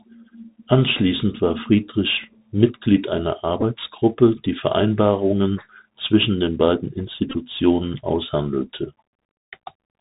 Anschließend war Friedrich Mitglied einer Arbeitsgruppe, die Vereinbarungen zwischen den beiden Institutionen aushandelte.